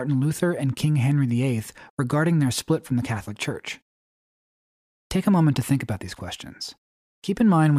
Martin Luther and King Henry VIII regarding their split from the Catholic Church? Take a moment to think about these questions. Keep in mind